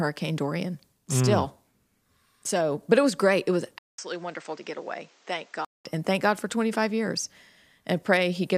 Hurricane Dorian, mm. still. Mm. So, but it was great. It was absolutely wonderful to get away. Thank God. And thank God for 25 years. And pray He gives